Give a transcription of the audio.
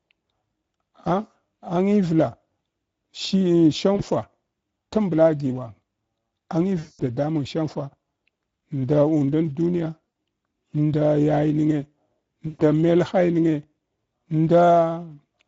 ah angivla shi shawangfa tambla giwang, angivla dadamang shanfa nda undan duniya, nda yayinge, nda melha yinige, nda